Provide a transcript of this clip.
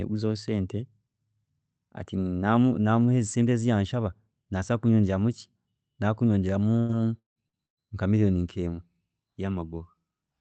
nanyeguzaho sente, ati namuha sente ezi yanshaba naaza kumpa amagoba ga million nka emwe ngu